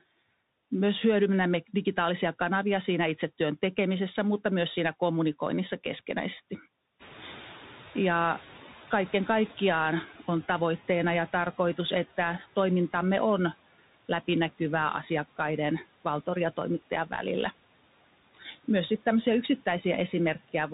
Myös hyödynnämme digitaalisia kanavia siinä itse työn tekemisessä, mutta myös siinä kommunikoinnissa keskenäisesti. Ja kaiken kaikkiaan on tavoitteena ja tarkoitus, että toimintamme on läpinäkyvää asiakkaiden, valtori ja toimittajan välillä. Myös sitten tämmöisiä yksittäisiä esimerkkejä